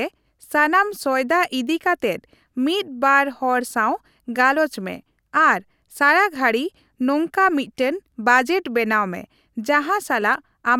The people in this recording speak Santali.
ᱥᱟᱱᱟᱢ ᱥᱚᱭᱫᱟ ᱤᱫᱤ ᱠᱟᱛᱮᱫ ᱢᱤᱫ ᱵᱟᱨ ᱦᱚᱲ ᱥᱟᱶ ᱜᱟᱞᱚᱪ ᱢᱮ ᱟᱨ ᱥᱟᱨᱟᱜᱷᱟᱹᱲᱤ ᱱᱚᱝᱠᱟ ᱢᱤᱫᱴᱟᱝ ᱵᱟᱡᱮᱴ ᱵᱮᱱᱟᱣ ᱢᱮ ᱡᱟᱸᱦᱟ ᱥᱟᱞᱟᱜ